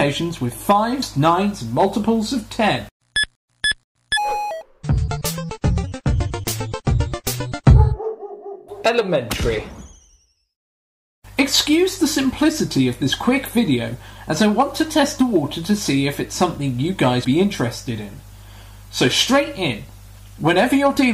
with fives, nines, and multiples of ten. Elementary. Excuse the simplicity of this quick video as I want to test the water to see if it's something you guys be interested in. So straight in, Whenever you're dealing